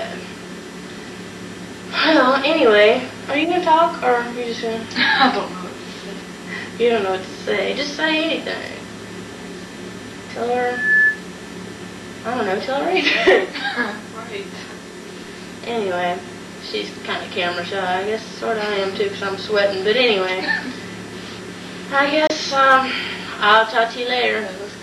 bad. Well, anyway, are you going to talk, or are you just going to... I don't know what to say. You don't know what to say. Just say anything. Tell her... I don't know, tell her anything. right. Anyway she's kind of camera shy. I guess sort of I am too because I'm sweating. But anyway, I guess um, I'll talk to you later. Okay, let's go